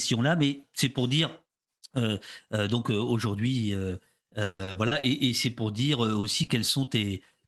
questions-là, mais c'est pour dire, euh, euh, donc euh, aujourd'hui, voilà, et, c'est pour dire aussi quelles sont tes,